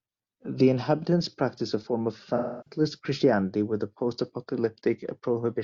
The inhabitants practise a form of fundamentalist Christianity with post-apocalyptic